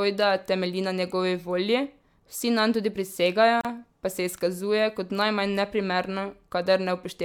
bojda temelji na njegovi volji, vsi nanj tudi prisegajo, pa se izkazuje kot najmanj neprimerno, kadar ne upoštevajo